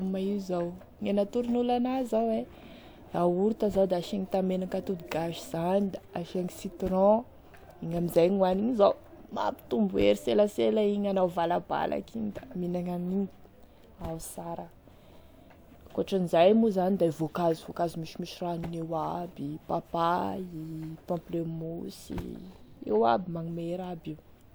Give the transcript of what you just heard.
io zao, gne natoron'olo agnahy zao e yaorta zao da asiagny tamenaky atody gasy zany da asiagny citron, igny aminizay hoanigny zao, mampitombo hery selasela igny anao valabalaky igny da mihinagna an'igny da ao sara, ankoatra an'izay moa zany da e voankazo, voankazo misy ranoranoniny io aby izy, papaye, pamplemousse, reo aby magnome hery aby io.